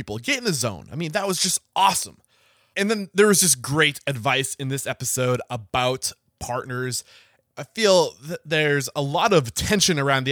people, get in the zone. I mean, that was just awesome. And then there was just great advice in this episode about partners. I feel that there's a lot of tension around the